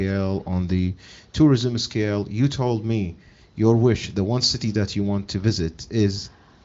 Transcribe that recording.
scale, on the tourism scale. You told me your wish, the one city that you want to visit is